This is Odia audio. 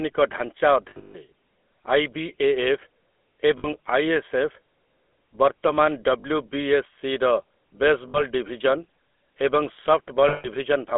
ଢାଞ୍ଚା ଅଧୀନରେ, 'ଆଇ.ବି.ଏ.ଏଫ୍.' ଏବଂ 'ଆଇ.ଏସ୍.ଏଫ୍.' ବର୍ତ୍ତମାନ 'ଡବ୍ଲୁ.ବି.ଏସ୍.ସି'ର ବେସ୍‌ବଲ୍ ଡିଭିଜନ୍ ଏବଂ ସଫ୍ଟବଲ୍ ଡିଭିଜନ୍